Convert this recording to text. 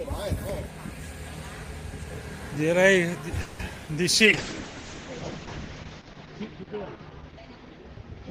Direi di, di sì.